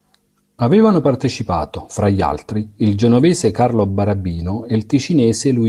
Avevano partecipato, fra gli altri, il genovese Carlo Barabino e il ticinese